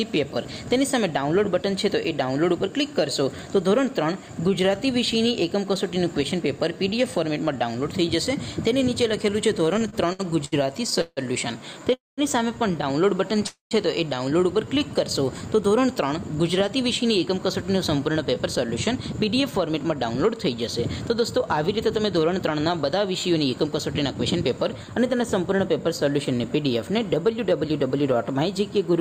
paper તેની સામે download button છે તો એ ડાઉનલોડ ઉપર ક્લિક કરશો તો ધોરણ ત્રણ ગુજરાતી વિષયની એકમ કસોટીનું ક્વેશ્ચન પેપર પીડીએફ ફોર્મેટમાં ડાઉનલોડ થઈ જશે તેની નીચે લખેલું છે ધોરણ ત્રણ ગુજરાતી સોલ્યુશન તેની સામે પણ ડાઉનલોડ બટન છે તો એ ડાઉનલોડ ઉપર ક્લિક કરશો તો ધોરણ ત્રણ ગુજરાતી વિષય પછીની એકમ કસોટીનું સંપૂર્ણ પેપર સોલ્યુશન પીડીએફ ફોર્મેટમાં ડાઉનલોડ થઈ જશે તો દોસ્તો આવી રીતે તમે ધોરણ ત્રણના બધા વિષયોની એકમ કસોટીના ક્વેશ્ચન પેપર અને તેના સંપૂર્ણ પેપર સોલ્યુશનને પીડીએફને W W W dot my GK ગુરુ